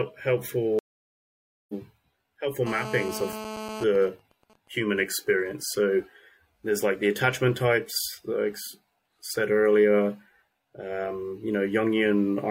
help, helpful helpful mappings of the human experience. So there's like the attachment types, like said earlier, um, you know, Jungian